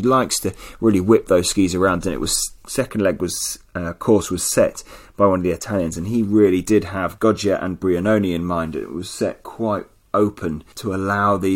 likes to really whip those skis around, and it was second leg was uh, course was set by one of the Italians, and he really did have Goggia and Brignone in mind. It was set quite open to allow these